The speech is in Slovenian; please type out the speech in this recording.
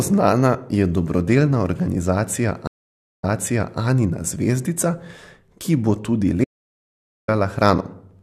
znana je dobrodelna organizacija Anina zvezdica, ki bo tudi zbirala hrano.